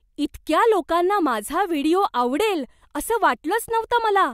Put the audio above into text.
इतक्या लोकांना माझा व्हिडिओ आवडेल असं वाटलंच नव्हतं मला!